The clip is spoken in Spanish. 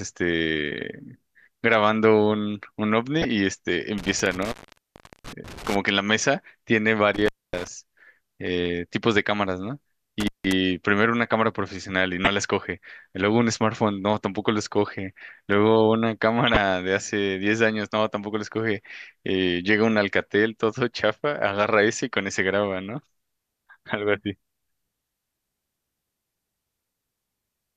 este grabando un, un ovni y este como que en la mesa tiene varias eh, tipos de cámaras, ¿no? Y primero una cámara profesional y no la escoge. Luego un smartphone, no, tampoco lo escoge. Luego una cámara de hace 10 años, no, tampoco lo escoge. Eh, llega un Alcatel todo chafa, agarra ese y con ese graba, ¿no? Algo así.